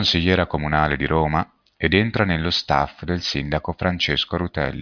consigliera comunale di Roma ed entra nello staff del Sindaco Francesco Rutelli.